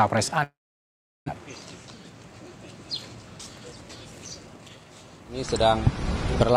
pres Anies Ini sedang